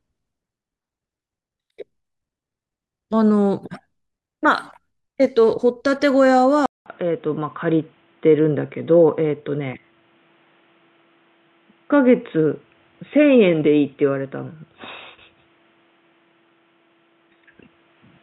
あの、まあ、えっと、掘ったて小屋は、えっと、まあ、借りてるんだけど、えっとね、1ヶ月1000円でいいって言われたの。